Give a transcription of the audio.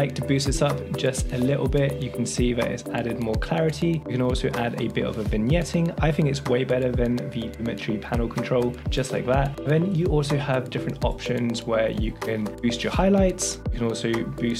like to boost this up just a little bit. You can see that it's added more clarity. You can also add a bit of a vignetting. I think it's way better than the Lumetri panel control, just like that. then you also have different options where you can boost your highlights. You can also boost